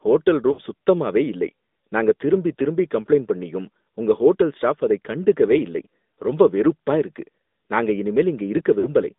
Hotel room சுத்தமாவே இல்லை, நாங்க திரும்பி திரும்பி கம்ப்ளைண்ட் பண்ணியும் உங்க ஹோட்டல் ஸ்டாஃப் அதை கண்டுக்கவே இல்லை, ரொம்ப வெறுப்பா இருக்கு, நாங்க இனிமேல் இங்க இருக்க விரும்பலை.